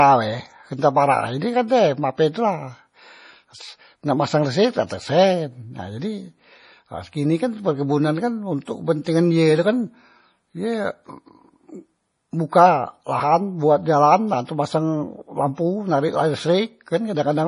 be, getah para jadi kan dem ape tu la, se nak masang rese dak tek sen, nah jadi segini kan perkebunan kan untuk kepentingan ye tu kan ye buka lahan buat jalan nah ntuk masang lampu, narek lestrek, kan kadang- kadang